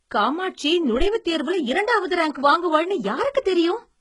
காமாட்சி நுழைவுத் தேர்வுல இரண்டாவது ரேங்க் வாங்குவாள்னு யாருக்குத் தெரியும்?